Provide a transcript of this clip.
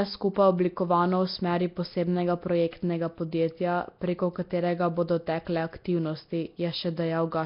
skupaj oblikovano v smeri posebnega projektnega podjetja, preko katerega bodo tekle aktivnosti, je še dejal